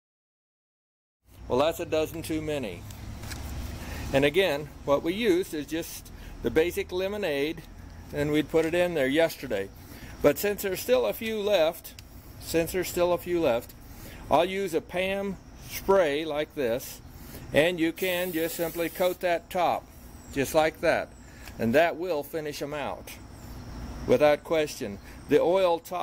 dozen left in there. Well, that's a dozen too many. And again, what we used is just the basic lemonade, and we'd put it in there yesterday. But since there's still a few left, since there's still a few left, I'll use a PAM spray like this, and you can just simply coat that top, just like that. And that will finish them out, without question. The oil top